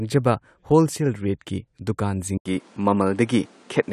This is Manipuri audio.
ꯈꯪꯖꯕ ꯍꯣꯜꯁꯦꯜ ꯔꯦꯠꯀꯤ ꯗꯨꯀꯥꯟꯖꯤꯡꯒꯤ ꯃꯃꯜꯗꯒꯤ ꯈꯦꯠꯅꯩ꯫